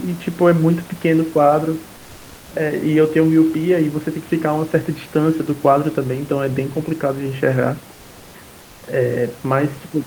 e, tipo, é muito pequeno o quadro. É, e eu tenho miopia e você tem que ficar a uma certa distância do quadro também, então é bem complicado de enxergar. Mas, tipo,